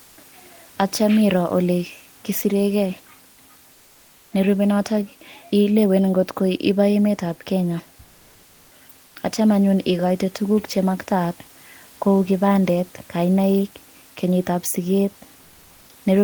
ak yeityoo iroo olekisirengee, nerube notok ilewen angot ko iboo emetab kenyaa. Yeityoo anyone ikoitei tuguuk chemogootin, kou kipandet, maintain, kenyitab siget. Nerube